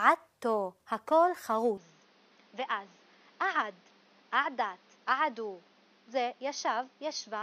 עדתו. הכל חרוז. ואז עד, עדת, עדו. זה ישב, ישבה,